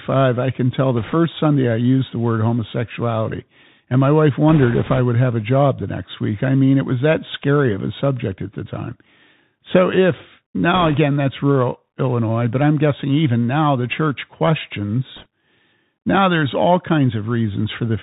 I can tell the first Sunday I used the word homosexuality. And my wife wondered if I would have a job the next week. I mean, it was that scary of a subject at the time. So, if now again, that's rural Illinois, but I'm guessing even now the church questions. Now, there's all kinds of reasons for the